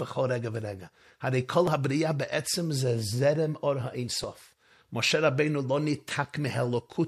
בכל רגע ורגע. הרי כל הבריאה בעצם זה זרם אור האינסוף. משה רבינו לא ניתק מהלוקות